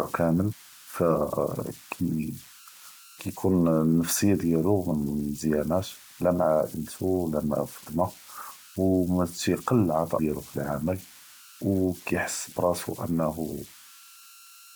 כאמל פ אה כיכון אלנפסיה דיאלו מא מזיאנאש לא מעא עאילתו לא מעא פלאח’דמא ו תיקל אלעטאא דיאלו פאלעמל ו כיחס בראסו אנה